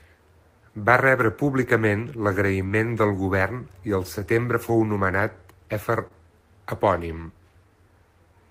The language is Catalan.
Va rebre públicament l'agraïment del govern i el setembre fou nomenat èfor epònim.